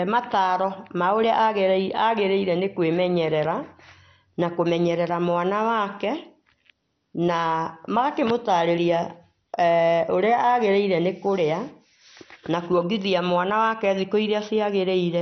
mataro ma ũrĩa agĩrĩire nĩ kwĩmenyerera na kũmenyerera mwana wake na magakĩmũarĩria ũrĩa agĩrĩire kũrĩa nakũongĩthia mwana wake thikũ irĩa ciagĩrĩire